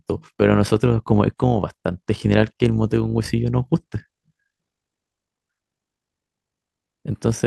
pero a nosotros es como, es como bastante general que el mote con huesillo nos guste. Entonces,